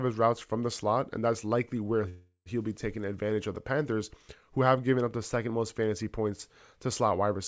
his routes from the slot, and that's likely where he'll be taking advantage of the Panthers, who have given up the second most fantasy points to slot wide